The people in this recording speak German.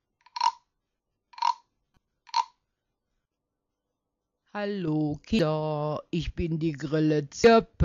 Hallo Kinder, ich bin die Grille Zirpe.